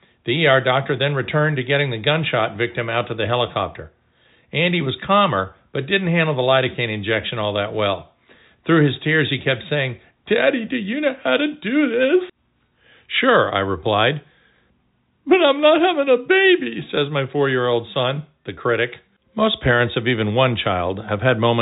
The ER doctor then returned to getting the gunshot victim out to the helicopter. Andy was calmer, but didn't handle the lidocaine injection all that well. Through his tears, he kept saying, Daddy, do you know how to do this? Sure, I replied. But I'm not having a baby, says my four year old son, the critic. Most parents of even one child have had moments